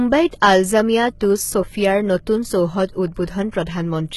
মুম্বাইত আলজামিয়া টুছ ছৈফিয়াৰ নতুন চৌহদ উদ্বোধন প্ৰধানমন্ত্ৰীৰ